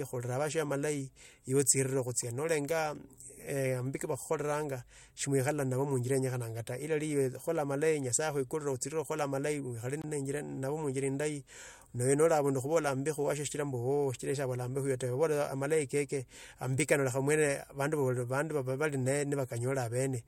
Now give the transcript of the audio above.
khorara usasio amalahi iwe sirira khulsia nolenya eeeh ombi ke bakhukhureranga shiekhara nnabo munjira lenyakhananga ta nirai iwe khula amalahi nyasaye akhusikure otsirire khukhula omalahi olkhare nnobi munjira endahi nawe noli obundu khubula ombi khususasio shichira siabola omba khuiwe tawe iwe bola amalahi keke ombi kano lekha omwene obanda balaba bali nnyo nebakhonyole obene